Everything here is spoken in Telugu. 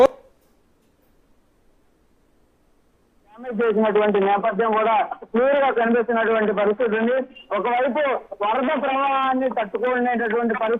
బోట్ చేసినటువంటి నేపథ్యం కూడా క్లియర్ గా కనిపిస్తున్నటువంటి పరిస్థితి ఉంది ఒకవైపు వరద ప్రవాహాన్ని తట్టుకునేటటువంటి